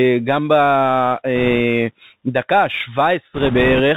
גם בדקה 17 בערך